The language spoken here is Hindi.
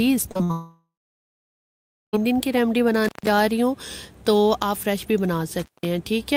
ही इस्तेमाल तीन दिन की रेमडी बनाने जा रही हूँ तो आप फ्रेश भी बना सकते हैं ठीक